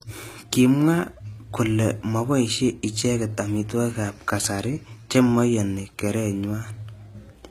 Kimwa kole maboishe icheket amitwogik ab kasari chemaiyoni kerenywa.